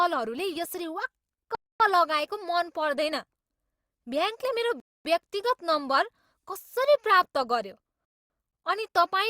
कलहरूले यसरी वाक्क लगाएको मन पर्दैन। ब्याङ्कले मेरो व्यक्तिगत नम्बर कसरी प्राप्त गऱ्यो अनि तपाईँलाई